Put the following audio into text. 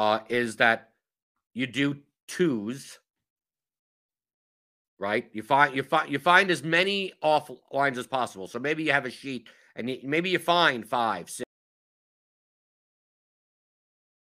uh, is that you do twos right? You find you find you find as many off lines as possible. So maybe you have a sheet and you, maybe you find five, six,